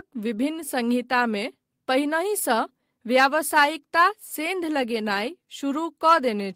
विभिन्न संहितामे पहिनहि सँ व्यावसायिकता सेन्ध लगेनाय शुरू कऽ देने